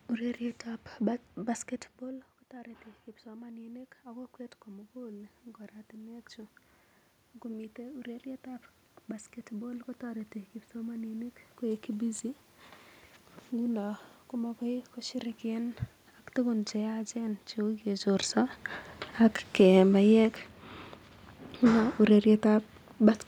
Urerietab basketball kotoreti kipsomaninik ak kokwet komugul en oratinwek chu: Ngomiten urerietab basket ball kotoreti kipsomaninik koik busy nguno komakoi koshirikian en tuguk che yachen cheu kechorso ak keye maiywek. Nguno ureryetab basket